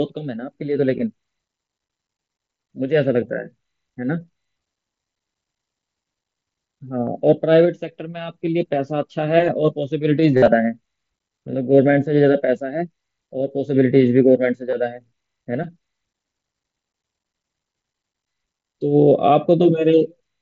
बहुत कम है ना आपके लिए तो लेकिन मुझे ऐसा लगता है है ना हाँ और प्राइवेट सेक्टर में आपके लिए पैसा अच्छा है और पॉसिबिलिटीज ज्यादा है मतलब गवर्नमेंट से भी ज़्यादा पैसा है और पॉसिबिलिटीज भी गवर्नमेंट से ज़्यादा है है ना तो आपको तो मेरे